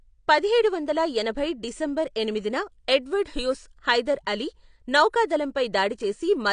పదిహేడు వందల ఎనభై డిసెంబర్ ఎనిమిదిన, ఎడ్వర్డ్ హ్యూస్ హైదర్ అలీ నౌకాదళంపై దాడి చేసి